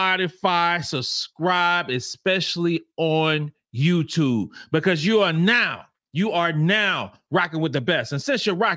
Spotify. Subscribe, especially on YouTube, because you are now, you are now rocking with the best. And since you're rocking